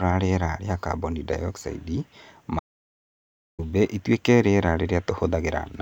rĩera rĩa kaboni dayokicaidi, cumbĩ ituĩke rĩera rĩrĩa tũhuhagia na